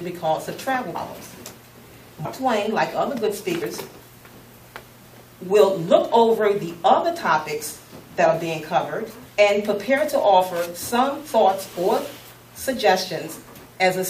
because of travel problems. Mark Twain, like other good speakers, will look over the other topics that are being covered and prepare to offer some thoughts or suggestions as a